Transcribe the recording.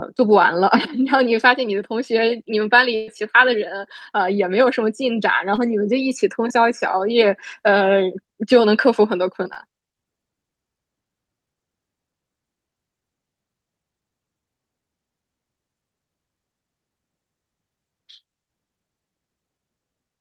做不完了，然后你发现你的同学，你们班里也有其他的人，呃也没有什么进展，然后你们就一起通宵一起熬夜，呃就能克服很多困难。